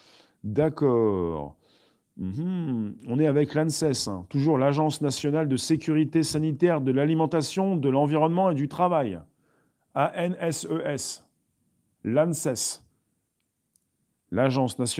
D'accord. Mhm. On est avec l'ANSES, hein. toujours l'Agence nationale de sécurité sanitaire de l'alimentation, de l'environnement et du travail. ANSES. E L'ANSES. L'Agence nationale